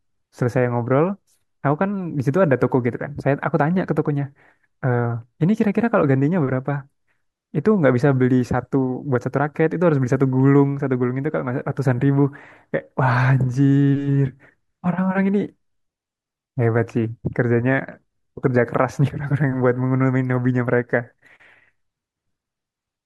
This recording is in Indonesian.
selesai ngobrol, aku kan di situ ada toko gitu kan. Saya aku tanya ke tokonya, "Eh, ini kira-kira kalau gantinya berapa? Itu nggak bisa beli satu buat satu raket, itu harus beli satu gulung, satu gulung itu kalau nggak salah ratusan ribu. Kayak wah, anjir, orang-orang ini hebat sih, kerjanya kerja keras nih orang-orang yang buat mengunumin hobinya mereka.